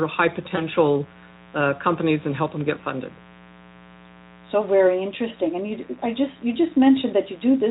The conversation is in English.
high potential uh, companies and help them get funded. So very interesting. And you, I just you just mentioned that you do this